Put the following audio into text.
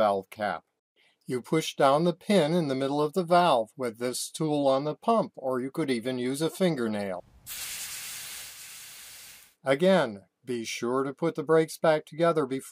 valve cap. You push down the pin in the middle of the valve with this tool on the pump, or you could even use a fingernail. Again, be sure to put the brakes back together before